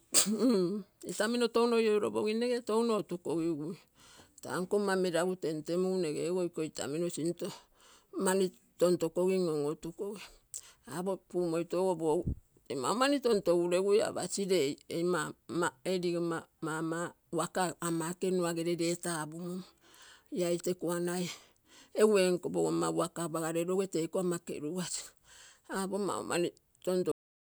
mm itamino touno ioiouiopogim nege touno otukogigui. Taa nkonma meragu tentemugu nke ogo iko itamino simto mani tontogogi onotugokui apo pumoito ogo pogu tee mau mani tontoguregui apasi ei ligonma maniauaga ama ekenua gere ree tapumum. Ia ite kuanai egu ee nko pogonma uaga apagare ioge teiko ama kerugasi apo mau mani tontoguregu